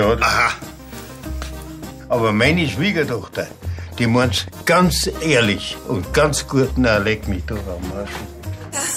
hat. Aha. Aber meine Schwiegertochter, die es ganz ehrlich und ganz gut, na, leg mich doch am Arsch.